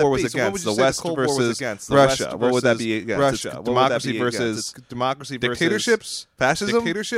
that be. So, what would you say the Cold War was against? The West versus Russia. What would that be against? It's democracy versus dictatorships,